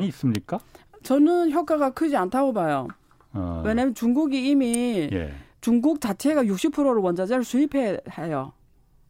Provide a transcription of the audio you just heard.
있습니까? 저는 효과가 크지 않다고 봐요. 어. 왜냐하면 중국이 이미 예. 중국 자체가 60%를 원자재를 수입해요.